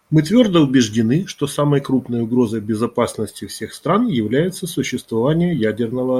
Мы твердо убеждены, что самой крупной угрозой безопасности всех стран является существование ядерного